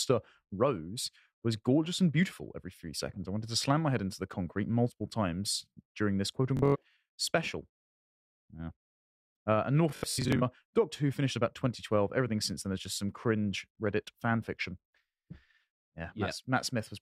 Rose, was gorgeous and beautiful every three seconds. I wanted to slam my head into the concrete multiple times during this quote unquote special. Yeah. Uh, and North FC Zuma, Doctor Who finished about 2012. Everything since then is just some cringe Reddit fan fiction. Yeah, yeah. Matt, Matt, Smith was